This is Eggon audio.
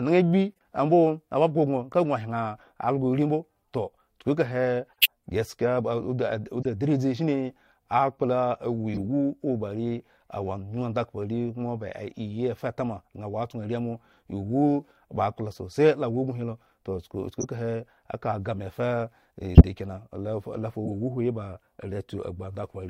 naŋha agbi ambi ambo babhgo gŋoka dŋo hyen algo ori mbo, toh chuku kahe gaskay ba ud ud udu adridzi shi ni akpla awu iwu oba are awoaŋyuŋ ndakhpo are koma ba iyii fatama gŋa wo atson are amo toh iwu ba akpla sose lowo ubin hi lo, toh chuku kahe kaka agah me fa edi kena, alo lo fa wo awo iwu uhuhiboare tsu gbu ndakhpo are.